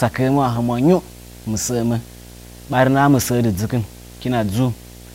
tsakə'amə a humwa njiu, mɨsə'amə. Barina, hɨkina dzuu,